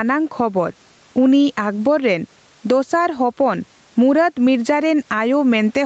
ᱫᱟᱱᱟᱝ ᱠᱷᱚᱵᱚᱨ ᱩᱱᱤ ᱟᱠᱵᱚᱨ ᱨᱮᱱ ᱫᱚᱥᱟᱨ ᱦᱚᱯᱚᱱ ᱢᱩᱨᱟᱫ ᱢᱤᱨᱡᱟᱹ ᱨᱮᱱ ᱟᱭᱚ ᱢᱮᱱᱛᱮ